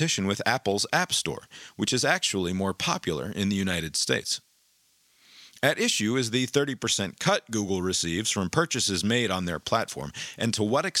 with Apple's App Store, which is actually more popular in the United States. At issue is the 30% cut Google receives from purchases made on their platform, and to what